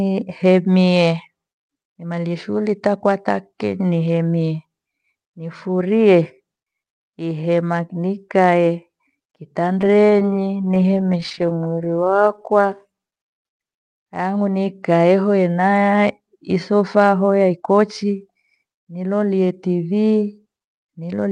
hemie nimalie shughuli takwa- take nihemi. Nifurie ihema nikae kitandenyi nihemeshe mwili wakwa, au nikae hoe na isopha hoye ikochi nilolie Tv nilolie